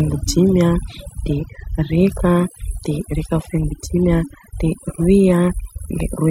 fengo dimy an, de reka an, de reka fengo dimy an, de roy an, de roy